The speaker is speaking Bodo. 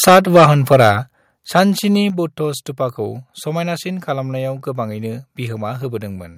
सातवाहनफोरा सांचीनि बौद्ध स्तूपाखौ समायनासिन खालामनायाव गोबाङैनो बिहोमा होबोदोंमोन।